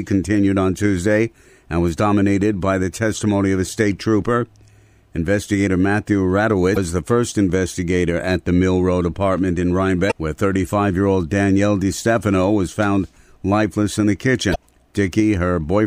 continued on Tuesday and was dominated by the testimony of a state trooper. Investigator Matthew Radowitz was the first investigator at the Mill Road apartment in Rhinebeck, where 35 year old Danielle Stefano was found lifeless in the kitchen. Dickey, her boyfriend